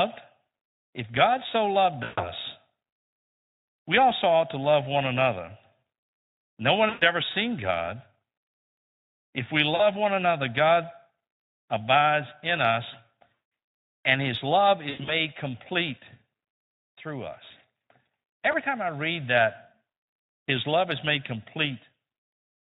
if God so loved us, we also ought to love one another. No one ever seen God. If we love one another, God abides in us, and his love is made complete through us. Every time I read that, his love is made complete